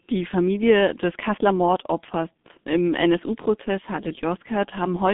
Die Familie des Kasseler Mordopfers im NSU-Prozess Halil Joskat haben heute